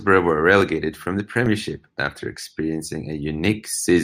were relegated from the Premiership after experiencing a unique season.